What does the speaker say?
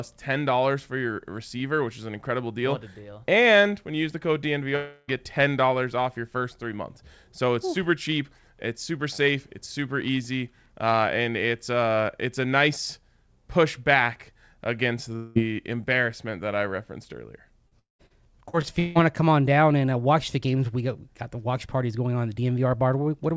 plus $10 for your receiver, which is an incredible deal. What a deal. And when you use the code DNVR, get $10 off your first three months. So it's Ooh. super cheap, it's super safe, it's super easy, uh, and it's, uh, it's a nice – push back against the embarrassment that I referenced earlier. Of course, if want to come on down and uh, watch the games, we got, we got the watch parties going on the DNVR bar. What do